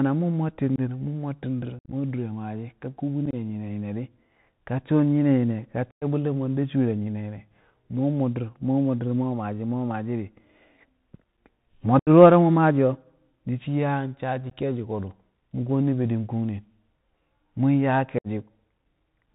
na mu̱ mo̱tti̱n dir mu̱ mo̱tti̱n dir mu̱ we̱ dure maashi̱ ka kubine nyine nyine di̱ ka suun nyine nyine ka bu̱lle̱ mo̱ di shuule nyine nyine mu̱ we̱ mo̱-dir mu̱ we̱ mo̱-dir mu̱ we̱ maashi̱ mu̱ we̱ maashi̱ di̱ mo̱-dir wo̱rọ maashi̱ di̱ shi̱ yaa yang saa shi̱ ke̱e̱shi̱ ko̱du̱ mu̱ kuwo ni̱bi̱ di̱ kungnin mu̱ yaa ke̱e̱shi̱